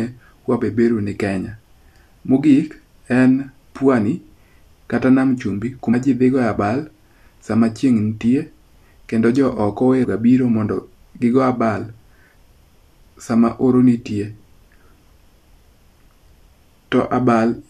wabeberu ni Kenya. Mogik en pwani kata nam chumbi kuma ji dhi goye abal sama chieng' nitie. Kendo jo oko ohero ga biro mondo gi go abal sama oro nitie. To abal